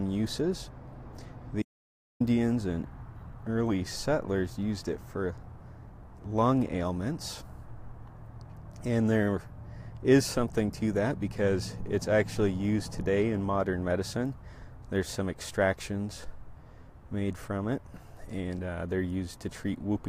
uses. The Indians and early settlers used it for lung ailments. And there is something to that because it's actually used today in modern medicine. There's some extractions made from it, and uh, they're used to treat whooping